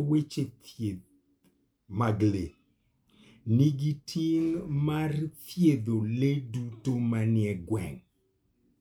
weche thieth mag le nigi ting' mar thiedho le duto manie gweng'.